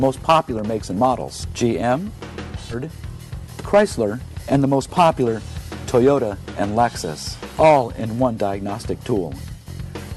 most popular makes and models, GM, Ford, Chrysler, and the most popular Toyota and Lexus, all in one diagnostic tool.